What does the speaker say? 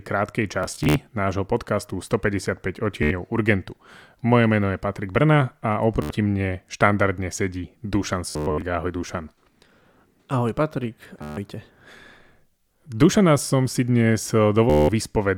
krátkej časti nášho podcastu 155 odtieňov Urgentu. Moje meno je Patrik Brna a oproti mne štandardne sedí Dušan Sopolik. Ahoj Dušan. Ahoj Patrik, ahojte. Dušana som si dnes eh, dovolil vyspovedať